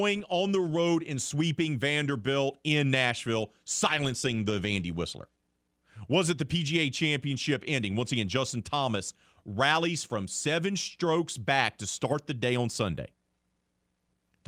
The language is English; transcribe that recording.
on the road and sweeping Vanderbilt in Nashville, silencing the Vandy Whistler? Was it the PGA championship ending? Once again, Justin Thomas rallies from seven strokes back to start the day on Sunday to